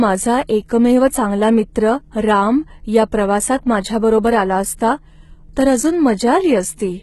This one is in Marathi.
माझा एकमेव चांगला मित्र, राम या प्रवासात माझ्याबरोबर आला असता, तर अजून मजा आली असती.